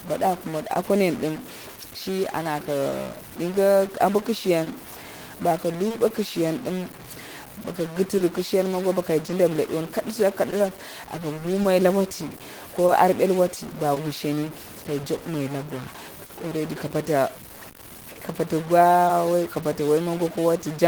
Bo ɗa kumat aponen dim shi ana aka ɗinge ambo kishiyan baka luba kishiyan dim boko gitiru kishiyan mongo bo kai jindai bla duwon katral katral aka wamai lawati ko aryo wati ba wusheni kai jobumai la gwa already ka pate ka pate jang ko wati